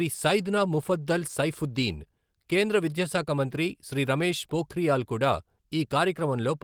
సైద్నా ముఫద్దల్ సైఫుద్దీన్, కేంద్ర విద్యాశాఖ మంత్రి శ్రీ రమేష్ పోఖ్రియాల్ కూడా ఈ కార్యక్రమంలో